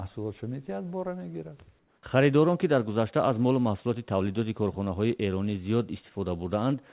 маҳсулотшо метиҳад бора мегирад харидорон ки дар гузашта аз молу маҳсулоти тавлидоти корхонаҳои эронӣ зиёд истифода бурдаанд